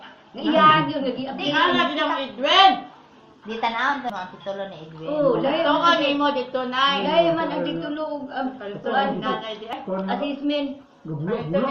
Iya, yun nag-apply. Naa na Edwin. Di tanaw na mo ang titulo ni Edwin. Oo, layo ko ni dito na. Layo man ang titulo ang um, kuan nanay di ay. Assessment. Ito